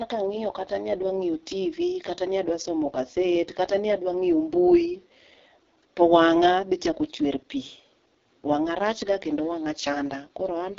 kang'iyo kata ni adua ng'iyo tv kata ni adwa somo gaset, kata ni adwa ng'iyo mbui to wang'a dhi chako chwer pi. Wang'a rach ga kendo wang'a chanda koro an